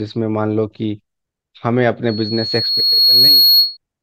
जिसमें मान लो कि हमें अपने बिजनेस से एक्सपेक्टेशन नहीं है